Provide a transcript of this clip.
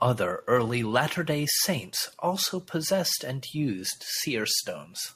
other early Latter Day Saints also possessed and used seer stones.